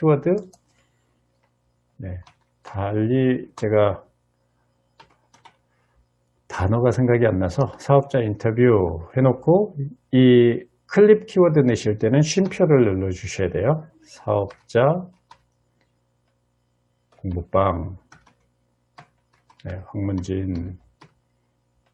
키워드 네, 달리 제가 단어가 생각이 안 나서 사업자 인터뷰 해놓고 이 클립 키워드 내실 때는 쉼표를 눌러 주셔야 돼요. 사업자 공부방 네, 황문진